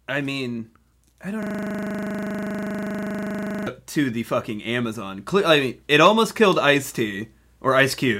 I mean, I don't up to the fucking Amazon. Cle- I mean, it almost killed Ice T or Ice Cube,